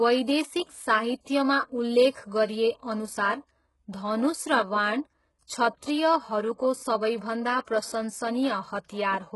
वैदिक साहित्यमा उल्लेख गरिएअनुसार धनुष र बाण क्षत्रियहरूको सबैभन्दा प्रशंसनीय हतियार